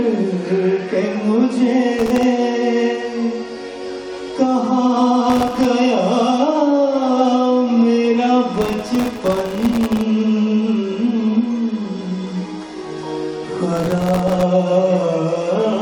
کر کہاں گیا میرا بچپن